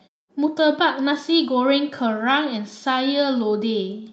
murtabak Nasi Goreng Kerang and Sayur Lodeh